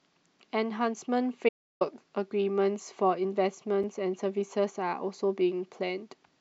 enhancement framework agreements for investments and services are also being planned